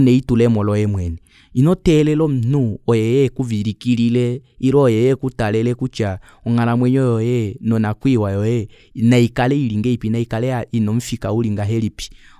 elitulemo loye mwene ino teelela omunhu oye euye ekuvilikilile ile oye euye ekutalele kutya onghalamwenyo yoye nonakwiiwa yoye naikale ili ngahelipi naikale ina omufika ulingahelipi